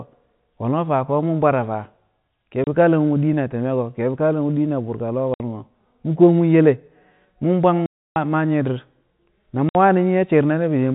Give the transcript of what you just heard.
wolmo fa ko̱ mu̱ bwaara fa ke̱e̱bɪ kale̱l mo̱ mu̱ din a ti̱me̱ ko̱ nke̱e̱bi̱ kale̱l mo̱ mu̱ din a burka lo̱o̱ ko̱ mu̱ ko̱ mu̱ yele mu̱ bwang maa nyi̱i̱di̱r na mu̱ wani̱ nyi̱ye̱ shi̱i̱r na ni̱bi̱ di̱